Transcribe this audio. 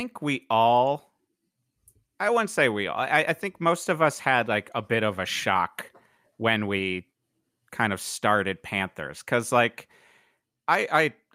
we all I wouldn't say we all. I, I think most of us had like a bit of a shock when we kind of started Panthers because like I I